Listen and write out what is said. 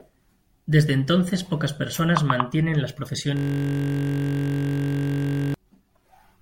Desde entonces, pocas personas mantienen las profesiones